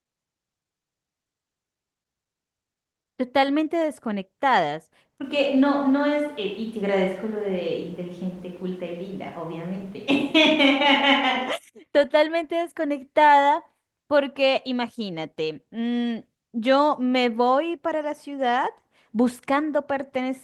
Totalmente desconectadas, porque no, no es, eh, y te agradezco lo de inteligente, culta y linda, obviamente. Totalmente desconectada, porque imagínate, mm, yo me voy para la ciudad buscando pertenecer,